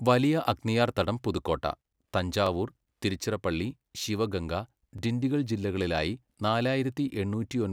വലിയ അഗ്നിയാർ തടം പുതുക്കോട്ട, തഞ്ചാവൂർ, തിരുച്ചിറപ്പള്ളി, ശിവഗംഗ, ഡിണ്ടിഗൽ ജില്ലകളിലായി നാലായിരത്തി എണ്ണൂറ്റിയൊമ്പത്